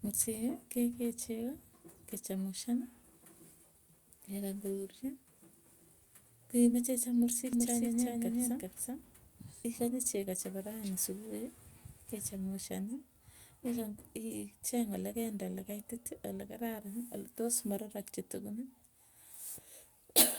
Mursiki kekee chego, kechamushani kekany kouryo koimeche ichop mursik cheanyinyen kapsa. Ichope chegoo chepo ranii supui, kechemushani igany icheng olekende lekaitit olekararani oletos mararokchi tuguni,